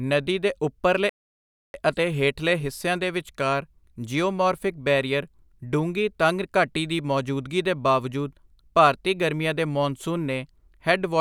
ਨਦੀ ਦੇ ਉਪਰਲੇ ਅਤੇ ਹੇਠਲੇ ਹਿੱਸਿਆਂ ਦੇ ਵਿਚਕਾਰ ਜੀਓਮੋਰਫ਼ਿਕ ਬੈਰੀਅਰ ਡੂੰਘੀ, ਤੰਗ ਘਾਟੀ ਦੀ ਮੌਜੂਦਗੀ ਦੇ ਬਾਵਜੂਦ ਭਾਰਤੀ ਗਰਮੀਆਂ ਦੇ ਮੌਨਸੂਨ ਨੇ ਹੈੱਡ